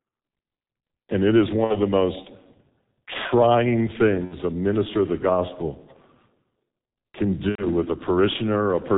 And it is one the most trying things a minister of the gospel can do with a parishioner or a